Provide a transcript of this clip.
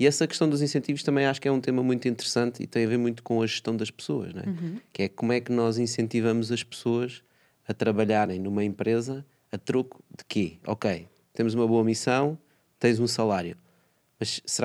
E essa questão dos incentivos também acho que é um tema muito interessante e tem a ver muito com a gestão das pessoas, né Uhum. que é como é que nós incentivamos as pessoas a trabalharem numa empresa a troco de quê? Ok, temos uma boa missão, tens um salário, mas será